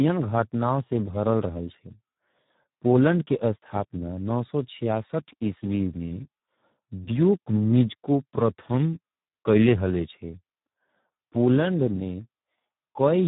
अन घटना से भरल रहे छे। पोलैंड के स्थापना नौ सो चियासट में मिज़्को प्रथम। कायले हाले छे पोलैंड कई